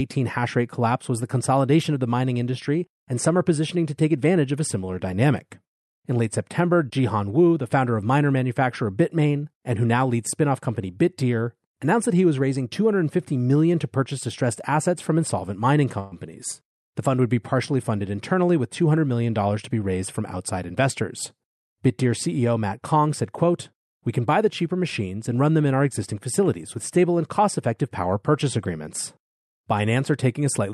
hash rate collapse was the consolidation of the mining industry, and some are positioning to take advantage of a similar dynamic. In late September, Jihan Wu, the founder of miner manufacturer Bitmain, and who now leads spin-off company Bitdeer, announced that he was raising 250 million to purchase distressed assets from insolvent mining companies. The fund would be partially funded internally with $200 million to be raised from outside investors. Bitdeer CEO Matt Kong said, quote, we can buy the cheaper machines and run them in our existing facilities with stable and cost effective power purchase agreements. Binance are taking a slightly